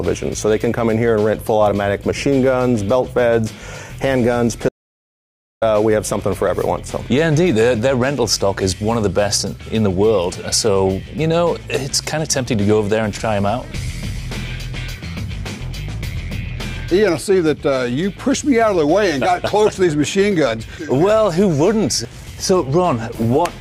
television, so they can come in here and rent full automatic machine guns, belt feds, handguns, Uh, we have something for everyone. So yeah, indeed, their, their rental stock is one of the best in, in the world. So you know, it's kind of tempting to go over there and try them out. Iain, I see that uh, you pushed me out of the way and got close to these machine guns. Well, who wouldn't? So, Ron, what